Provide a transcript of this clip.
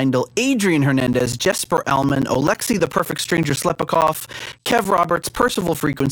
Heindel, Adrian Hernandez, Jesper Elman, Alexi the Perfect Stranger Slepikoff, Kev Roberts, Percival Frequency,